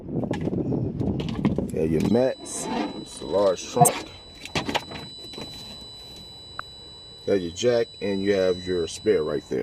Yeah, your mats. It's a large trunk. Got your jack and you have your spare right